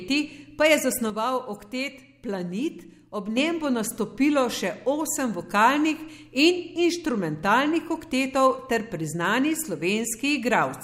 pa je zasnoval oktet Planit, ob njem bo nastopilo še osem vokalnih in instrumentalnih oktetov ter priznani slovenski igralci.